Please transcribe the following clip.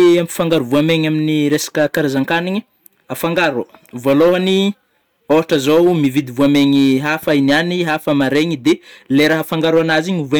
ampifangaro voamaigny amin'ny resaka karazankanigny afangaro, vôlôhany ôtra zao mividy voamegny hafa i niany hafa maraigny de le raha afangaro anazy igny